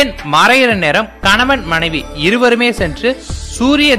மறையிற நேரம் கணவன் மனைவி இருவருமே சென்று சூரிய